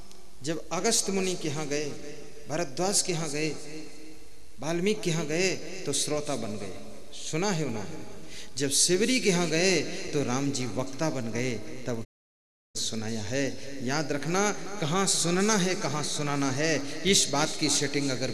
जब अगस्त मुनि के यहाँ गए भरद्वाज के यहाँ गए वाल्मीकि के यहाँ गए तो श्रोता बन गए सुना है उन्होंने जब शिवरी के यहाँ गए तो राम जी वक्ता बन गए तब सुनाया है याद रखना कहाँ सुनना है कहाँ सुनाना है इस बात की सेटिंग अगर